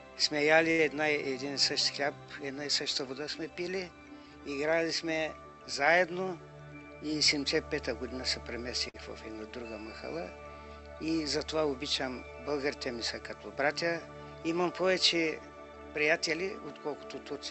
сме яли една и един и същ хляб, една и съща вода сме пили, играли сме заедно и 75-та година се преместих в една друга махала и затова обичам българите ми са като братя. Имам повече приятели, отколкото турци,